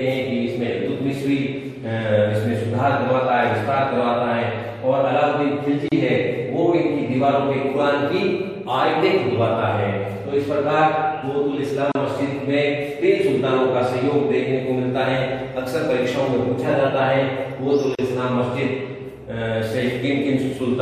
हैं कि इसमें दुख मिश्री इसमें सुधार करवाता है विस्तार करवाता है और अलाउद्दीन खिलजी है वो इनकी दीवारों पे कुरान की आयतें खुलवाता है तो इस प्रकार नूरुल इस्लाम मस्जिद में तीन सुल्तानों का सहयोग देखने को मिलता है अक्सर परीक्षाओं में पूछा जाता है नूरुल इस्लाम मस्जिद से किन किन